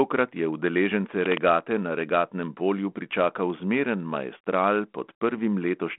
Tokrat je udeležence regate na regatnem polju pričakal zmeren maestral pod prvim letošnjim